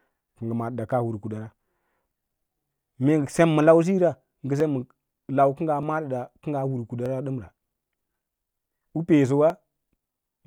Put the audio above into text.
kə ngə ma’ǎ dəda kaa hurkuda ra, mee ngə sem ma lausiyi ra ngə sem ma lau kə ngaa ma’ǎ ɗəɗa hur ku dawayara u peesəwa